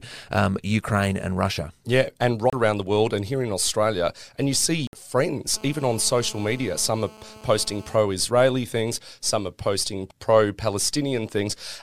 um, Ukraine and Russia. Yeah, and right around the world and here in Australia. And you see friends, even on social media, some are posting pro Israeli things, some are posting pro Palestinian things.